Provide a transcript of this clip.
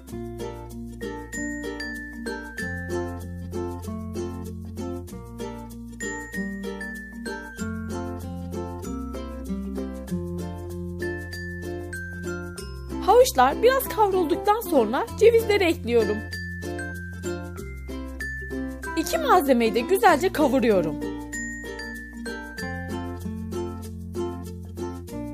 Havuçlar biraz kavrulduktan sonra cevizleri ekliyorum. İki malzemeyi de güzelce kavuruyorum.